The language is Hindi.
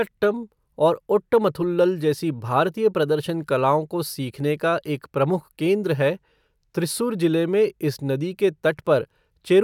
कूडियाट्टम और ओट्टमथुल्लल जैसी भारतीय प्रदर्शन कलाओं को सीखने का एक प्रमुख केंद्र है, त्रिस्सूर जिले में इस नदी के तट पर